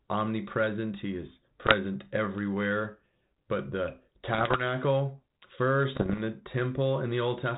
omnipresent, he is present everywhere, but the tabernacle first and then the temple in the Old